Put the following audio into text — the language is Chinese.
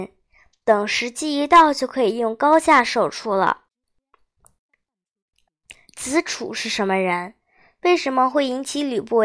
等时机一到，就可以用高价售出了。”子楚是什么人？为什么会引起吕不